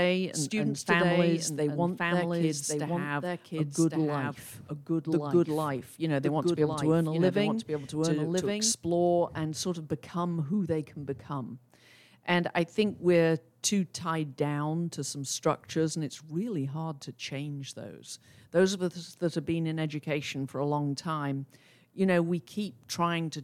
students today and, and families, they want their kids to have a good life. The good life. You know, they want to be able to earn a living, to, to explore, and sort of become who they can become. And I think we're too tied down to some structures, and it's really hard to change those. Those of us that have been in education for a long time, you know, we keep trying to